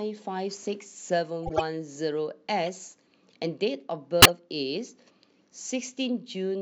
five six seven one zero S and date of birth is sixteen June